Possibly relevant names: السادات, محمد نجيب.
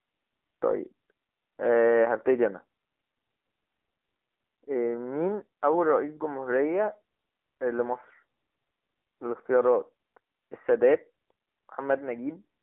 طيب أه هبتدي انا أه مين اول رئيس جمهورية آه، لمصر الاختيارات السادات محمد نجيب